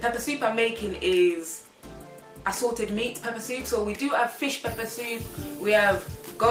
pepper soup I'm making is assorted meat pepper soup. So we do have fish pepper soup, we have goat